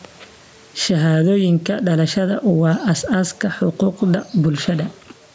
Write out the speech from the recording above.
Shahaadooyinka dhalashada waa aasaaska xuquuqda bulshada.